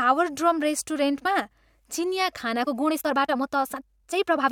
flower drum रेस्टुरेन्टमा चिनियाँ खानाको गुणस्तरबाट म त साँच्चै प्रभावित